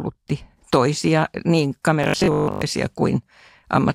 koulutti toisia, niin kameraseuralaisia kuin